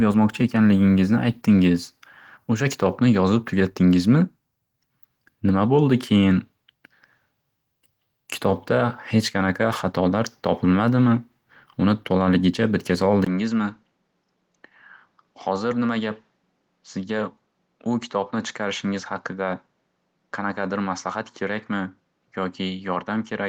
yozmoqchi ekanligingizni aytdingiz. O'sha kitobni yozib tugatdingizmi? Nima bo'ldi keyin? Kitobda hech qanaqa xatolar topilmadimi? Uni to'laligicha bitkaza oldingizmi? Hozir nima gap? Sizga u kitiobni chiqar haqida qanaqadir maslaxat kerakmi yoki yordam kerakmi?